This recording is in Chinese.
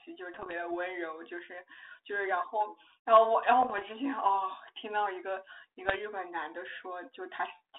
西，就是特别的温柔，就是就是然后然后我然后我之前哦听到一个一个日本男的说，就他